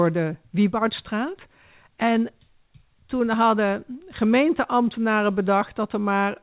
de Wieboudstraat. En toen hadden gemeenteambtenaren bedacht dat er maar